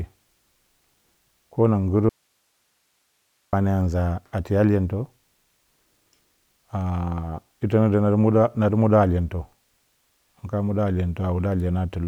na nggɨɨrəə waane a nzaaa a tiya iyenta a a itə nə də na dɨ, muɗa, na di muɗə haa iyentə, hɨn kana muɗə haa iyentə muɗa a tɨ